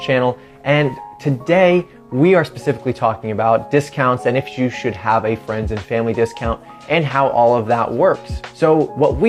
channel. And today we are specifically talking about discounts and if you should have a friends and family discount and how all of that works. So what we